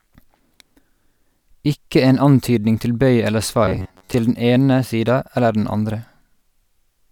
Ikke en antydning til bøy eller svai, til den ene sida eller den andre.